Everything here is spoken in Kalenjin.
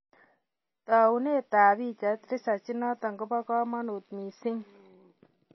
Taunet ab pichait reaserch inoto ko boo kamanutt mising